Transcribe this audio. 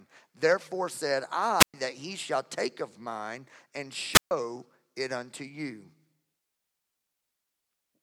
Therefore said I that he shall take of mine and show it unto you.